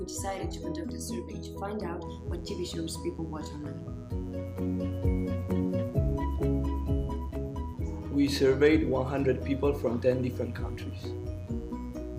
decided to conduct a survey to find out what TV shows people watch online. We surveyed 100 people from 10 different countries.